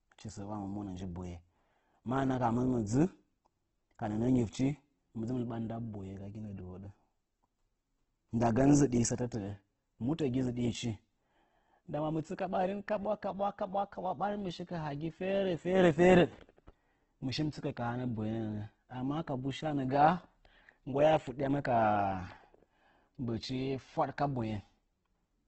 Hɨchi nɨ səə mnana mɨn hɨchi nji boye. Mannakam hɨn mɨ dzɨ, ka nə'ə nyifchi hɨn mɨ dzɨ lɨɓan nda boye gaginə dunoɗə. Ndagən zɨɗɨ sətə tə'ə. Mu ta gi zɨɗɨchi? Ndama mɨ tsɨka ɓarin, ɓarin mɨ shi ka hagin ferə ferə fɨ shi mɨ tsɨka ka hana boyee nəə. Amma kabuu shəanə ga'a, nggwaya afuɗɗyamə ka bəchi fwaɗ ka boyen